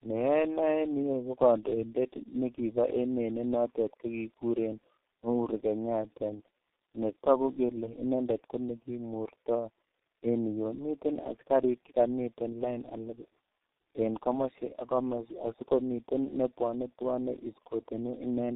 Ne onoe en yuu ko kondoinded nekibo emet ne note ko kikuren uhuru kenyatta netagu kele inended konikimutoen oyeu miten asikark charming lain en ko.osi ak komosi asikomiten nebeone twan ne iskotenu inended